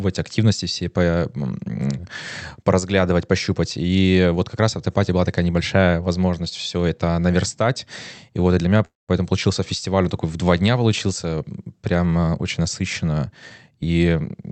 активности все по, поразглядывать, пощупать. И вот как раз в Эпати была такая небольшая возможность все это наверстать. И вот для меня поэтому получился фестиваль такой в два дня получился, прям очень насыщенно. И